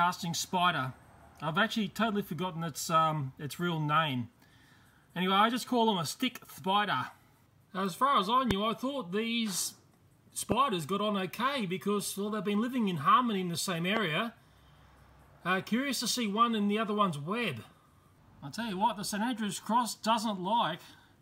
casting spider. I've actually totally forgotten its um, its real name. Anyway, I just call them a stick spider. As far as I knew, I thought these spiders got on okay because well, they've been living in harmony in the same area. Uh, curious to see one in the other one's web. I tell you what, the St Andrew's Cross doesn't like